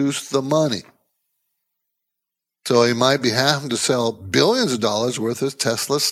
the money. So he might be having to sell billions of dollars worth of Tesla